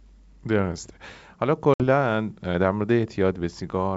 درسته حالا کلا در مورد اعتیاد به سیگار